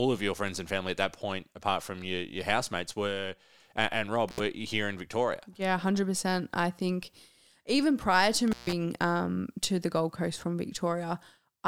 of your friends and family at that point, apart from your, your housemates, were and, and Rob were here in Victoria. Yeah, hundred percent. I think even prior to moving um, to the Gold Coast from Victoria.